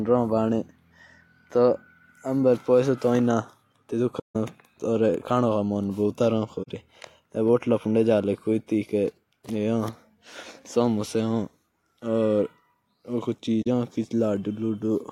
पैसे ना होने पर